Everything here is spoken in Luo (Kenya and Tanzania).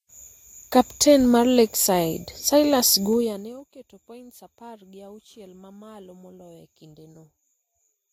Kapten mar Lakeside, Silas Guya, ne oketo points apar gi auchiel ma malo moloyo e kinde no